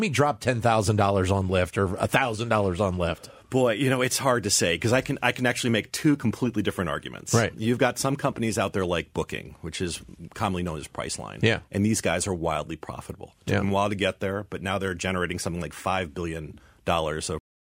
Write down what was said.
me drop $10,000 on Lyft or $1,000 on Lyft? Boy, you know, it's hard to say because I can I can actually make two completely different arguments. Right. You've got some companies out there like Booking, which is commonly known as Priceline. Yeah. And these guys are wildly profitable. It took yeah. them a while to get there, but now they're generating something like five billion dollars of